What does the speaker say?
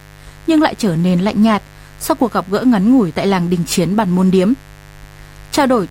nhưng lại trở nên lạnh nhạt sau cuộc gặp gỡ ngắn ngủi tại làng đình chiến bản môn điếm. Trao đổi